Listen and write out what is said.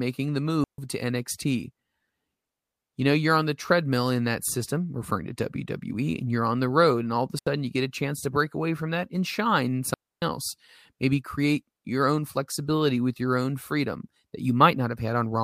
making the move to NXT you know, you're on the treadmill in that system, referring to WWE, and you're on the road, and all of a sudden you get a chance to break away from that and shine in something else. Maybe create your own flexibility with your own freedom that you might not have had on Raw